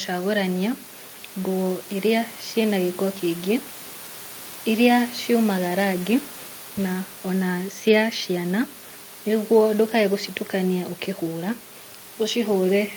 gũcagũrania nguo iria ciĩna gĩko kĩingĩ, iria ciumaga rangi na cia ciana, nĩguo ndũkae gũcitukania ũkĩhũra, ũcihũre